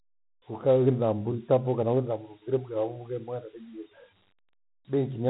Ukaghe na mburi tapho kana ughende na mrundu mughire mgauu ugei mwana tajile. Benki ni